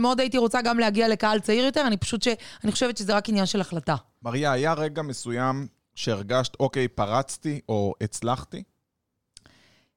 מאוד הייתי רוצה גם להגיע לקהל צעיר יותר, אני פשוט ש... אני חושבת שזה רק עניין של החלטה. מריה, היה רגע מסוים שהרגשת, אוקיי, פרצתי או הצלחתי?